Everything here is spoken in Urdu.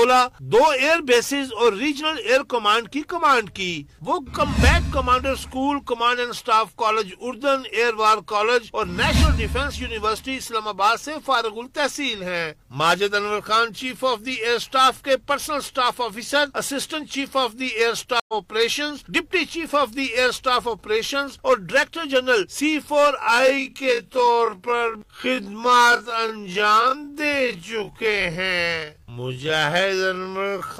دو ایئر بیسز اور ریجنل ایئر کمانڈ کی کمانڈ کی وہ combat commander school command and staff college اردن وار کالج اور national defence university Islamabad سے فارغ التحصیل ہیں Majid Anwar Khan chief of the air staff کے personal staff officer assistant chief of the air staff operation deputy chief of the air staff operation اور director general C four I کے طور پر خدمات انجام دے دے چکے ہیں مجاہد انور